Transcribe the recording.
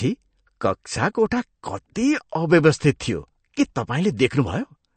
कक्षाकोठा कति अव्यवस्थित थियो के तपाईँले देख्नुभयो?